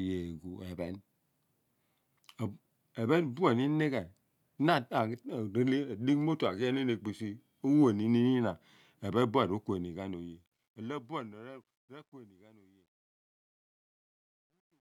oye eeghu ephen buan inighe na adigh moto aghi enon ekpisi ro loogh ni yina eghuu ephen buan ro ku eni ghan oye mu tone